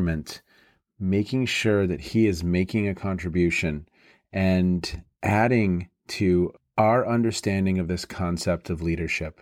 making sure that he is making a contribution and adding to our understanding of this concept of leadership.